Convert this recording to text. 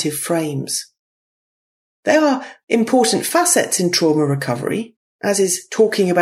frames. There are important facets in trauma recovery, as is talking